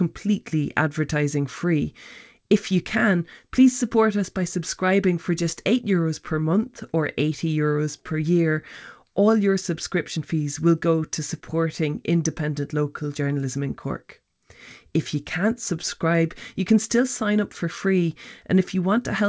completely advertising free. If you can, please support us by subscribing for just €8 Euros per month or €80 Euros per year. All your subscription fees will go to supporting independent local journalism in Cork. If you can't subscribe, you can still sign up for free. And if you want to